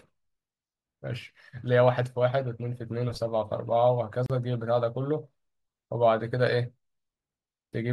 ماشي اللي هي واحد في واحد واثنين في اتنين وسبعة في أربعة وهكذا تجيب البتاع ده كله وبعد كده إيه تجيب